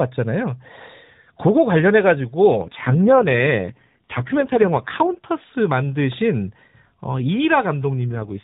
들어봤잖아요. 그거 관련해 가지고 작년에 다큐멘터리 영화 카운터스 만드신 어, 이라 감독님이라고